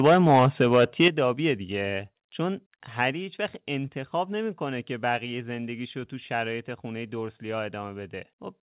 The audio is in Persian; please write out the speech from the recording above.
محاسباتی دابیه دیگه چون هری هیچ وقت انتخاب نمیکنه که بقیه زندگیشو تو شرایط خونه دورسلی ها ادامه بده خب